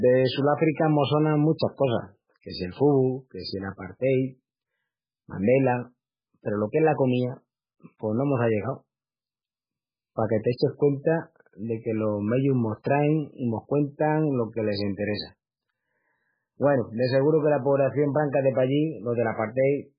De Suláfrica mos sonan muchas cosas, que si el fubu, que si l'apartheid, Mandela,… peru lo qu'es la comía pos no mos á llegau. Paque t'echis cuenta de que los meyus mos train i mos cuentan lo que les enteressa. Güenu, de seguru que la puebración branca de pallí, los del apartheid,